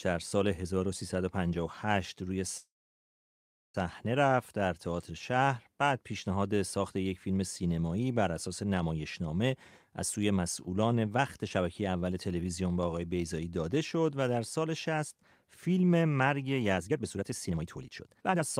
در سال 1358 روی صحنه رفت در تئاتر شهر بعد پیشنهاد ساخت یک فیلم سینمایی بر اساس نمایشنامه از سوی مسئولان وقت شبکه اول تلویزیون به آقای بیزایی داده شد و در سال 60 فیلم مرگ یزگرد به صورت سینمایی تولید شد. بعد از